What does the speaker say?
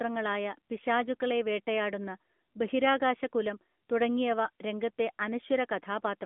പിശാചുക്കളെ വേട്ടയാടുന്ന ബഹിരാകാശ കുലം തുടങ്ങിയവ രംഗത്തെ അനശ്വര കഥാപാത്രങ്ങളാണ്